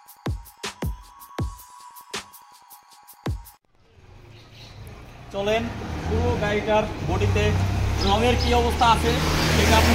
চলেন পুরো গাড়িটার বডিতে রঙের কি অবস্থা আছে সেটা